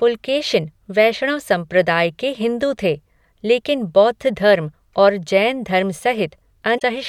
पुलकेशिन वैष्णव संप्रदाय के हिंदू थे, लेकिन बौद्ध धर्म और जैन धर्म सहित सहिष्णु